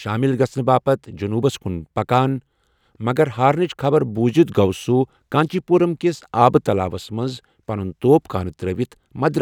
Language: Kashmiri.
شٲمِل گژھنہٕ باپتھ جنوٗبس کُن پكان، مگر ہارنٕچ خبر بوٗزِتھ گوٚو سُہ کانچی پورمٕ کِس آبہٕ تلاوس منٛز پنن توپ خانہٕ ترٲوِتھ